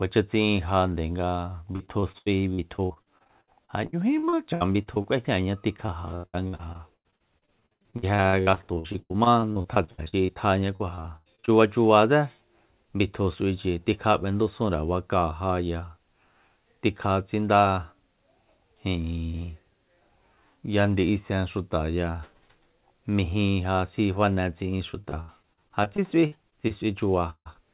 Kuacha tsi'in ja nde nga bitju s'ui bitju ja 'ñújíma chan bitju k'uejñaña tikja ja ngat'a nga ja nguije gasto xi kuma nu tjatse xi itjaña ku ja chuba chubatse bitju s'uichi tikja b'endusúnre bacáa jaya tikja tsinda ijin ya ndi'i sen xutaya mijin ja si fane tsi'in xuta ja tsi s'ui tsi s'ui chuba